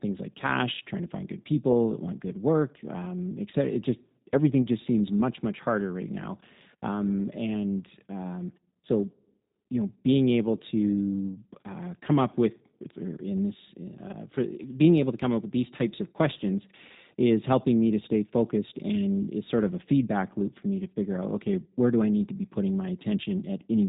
things like cash, trying to find good people that want good work, um, etc. It just everything just seems much much harder right now. Um, and um, so, you know, being able to uh, come up with in this uh, for being able to come up with these types of questions is helping me to stay focused and is sort of a feedback loop for me to figure out okay where do i need to be putting my attention at any